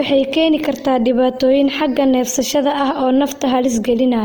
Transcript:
waxay keeni kartaa dhibaatooyin xagga neefsashada ah oo nafta halis gelinaya.